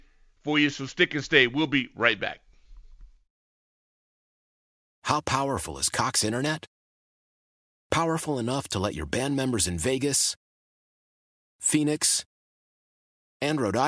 for you, so stick and stay. We'll be right back. How powerful is Cox Internet? Powerful enough to let your band members in Vegas, Phoenix, and Rhode